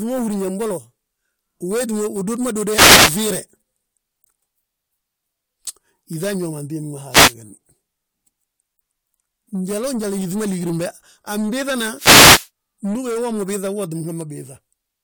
ma húrin yaa mbol, uwéetima, ududma dude a gifiire, yíŧaa ññoom antimbi ma Haala megesni. Njaloo njal yíŧi ma liǵirim be, anbiiŧana, ndu ugí mo wo ma biiŧa, uwo tinŋama biiŧa,